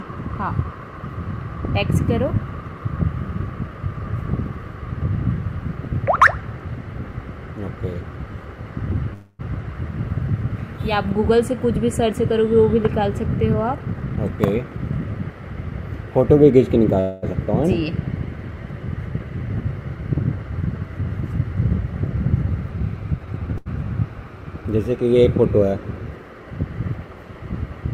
हाँ एक्स करो ओके या आप गूगल से कुछ भी सर्च करोगे वो भी निकाल सकते हो आप ओके फोटो भी खींच के निकाल सकता हूँ जी जैसे कि ये एक फ़ोटो है